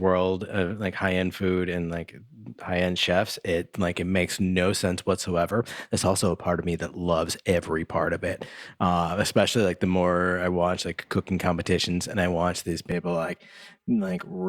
world of like high end food and like high end chefs. It like it makes no sense whatsoever. There's also a part of me that loves every part of it, uh, especially like the more I watch like cooking competitions and I watch these people like like